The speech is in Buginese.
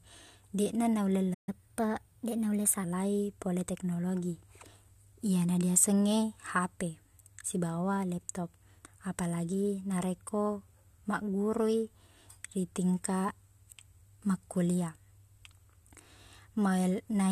deqni nulle leppeq, deq nulle salai pole teknologi. Iyana diaseng e HP sibawa laptop. Apalagi narekko magguru i ritingkaq makkulia. Mae